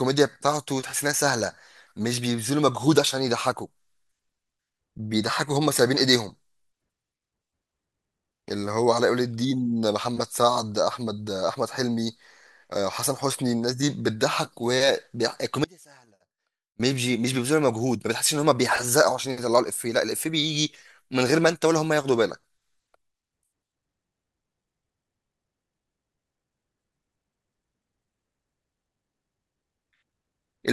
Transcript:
الكوميديا بتاعته تحس انها سهله مش بيبذلوا مجهود عشان يضحكوا بيضحكوا هم سايبين ايديهم اللي هو علاء ولي الدين محمد سعد احمد احمد حلمي آه، حسن حسني الناس دي بتضحك وهي بي- الكوميديا مش بي... مش بيبذلوا مجهود ما بتحسش ان هم بيحزقوا عشان يطلعوا الافيه لا الافيه بيجي من غير ما انت ولا هم ياخدوا بالك